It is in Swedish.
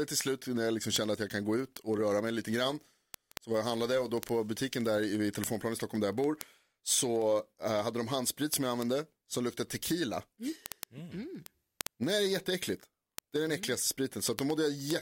till slut, när jag liksom kände att jag kan gå ut och röra mig lite grann. Så var jag handlade och då på butiken där i Telefonplan i Stockholm där jag bor. Så äh, hade de handsprit som jag använde som luktade tequila. Mm. Mm. Nej, det är jätteäckligt. Det är den mm. äckligaste spriten. Så att då mådde jag